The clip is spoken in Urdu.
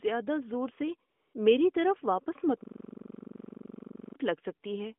زیادہ زور سے میری طرف واپس مت لگ سکتی ہے۔